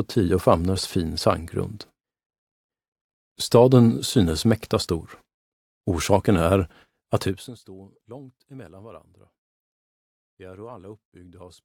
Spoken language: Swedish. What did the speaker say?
tio famnars fin sandgrund. Staden synes mäkta stor. Orsaken är att husen står långt emellan varandra. De är alla uppbyggda av